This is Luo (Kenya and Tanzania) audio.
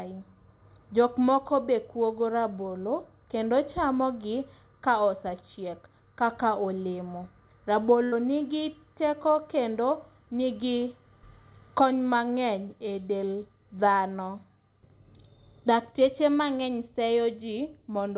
Jok moko be kuogo rabolo kendo chamogi kaka olemo. Rabolo nigi teko kendo konyo mang'eny e dend dhano. Dakteche mang'eny sero ji mondo